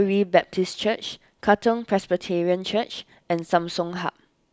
Baptist Church Katong Presbyterian Church and Samsung Hub